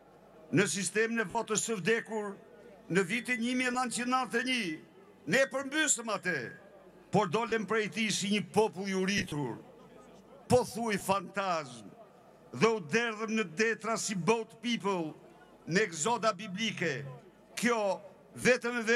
në sistem në votës së vdekur në vitin 1991, ne përmbysëm atë, por dolem prej ti si një popull i uritur, po thuj fantazm, dhe u derdhëm në detra si boat people në egzoda biblike, kjo vetëm e